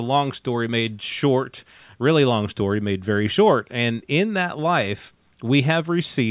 long story made short, really long story made very short. And in that life, we have received